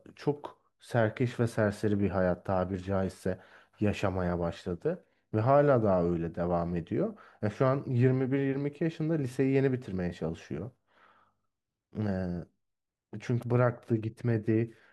çok serkeş ve serseri bir hayat tabiri caizse yaşamaya başladı. Ve hala daha öyle devam ediyor. E, şu an 21-22 yaşında liseyi yeni bitirmeye çalışıyor. Ee, çünkü bıraktı, gitmedi